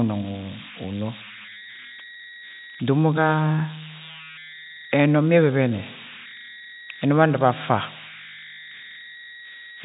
uno, domo ga ẹnọm yẹ ebebene ẹnọm anṫp afa yẹ